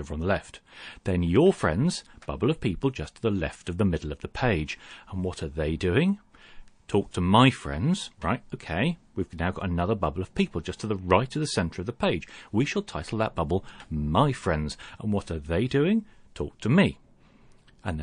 over on the left. Then your friends, bubble of people just to the left of the middle of the page. And what are they doing? Talk to my friends, right? Okay, we've now got another bubble of people just to the right of the centre of the page. We shall title that bubble My Friends. And what are they doing? Talk to me. And